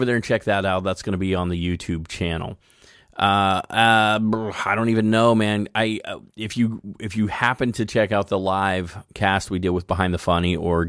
there and check that out. That's going to be on the YouTube channel. Uh, uh, I don't even know, man. I uh, if you if you happen to check out the live cast we did with Behind the Funny, or